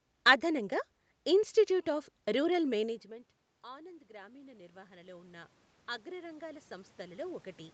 అదనంగా, institute of rural management Anand గ్రామీణ నిర్వహణలో ఉన్న అగ్ర రంగాల సంస్థలలో ఒకటి.